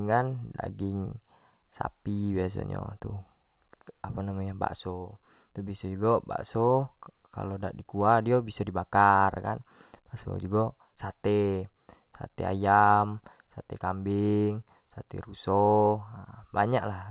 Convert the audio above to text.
kan, daging sapi biaso nyo tu apo namo nyo bakso, biso jugo bakso kalo dak di kuah dio biso di bakar kan bakso jugo sate, sate ayam, sate kambing, sate ruso ha, banyak lah